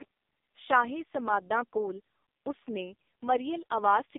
ਸ਼ਾਹੀ ਸਮਾਧਾਂ ਕੋਲ, ਉਸ ਨੇ ਮਰੀਅਲ ਆਵਾਜ਼ ਚ